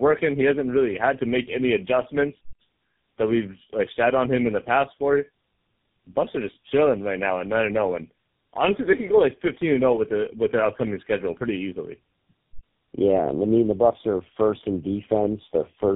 working. He hasn't really had to make any adjustments that we've like shat on him in the past for. The Bucks are just chilling right now at nine and zero, oh, and honestly, they could go like fifteen and zero oh with the with their upcoming schedule pretty easily. Yeah, and I mean the Bucks are first in defense. They're first